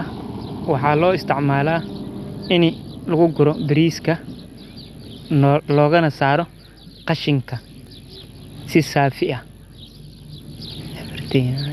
maxa loo isticmala in laguguro grass ka loganasaaro qashinka si saafi ah.